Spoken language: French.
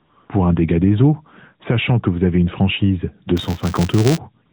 pour un dégât des eaux, sachant que vous avez une franchise de 150 euros